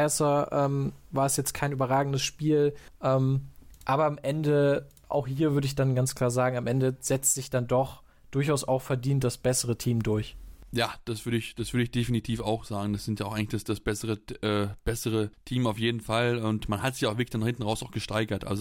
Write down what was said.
Passer ähm, war es jetzt kein überragendes Spiel. Ähm, aber am Ende, auch hier würde ich dann ganz klar sagen, am Ende setzt sich dann doch durchaus auch verdient das bessere Team durch. Ja, das würde ich, das ich definitiv auch sagen. Das sind ja auch eigentlich das, das bessere, äh, bessere Team auf jeden Fall. Und man hat sich auch wirklich dann hinten raus auch gesteigert. Also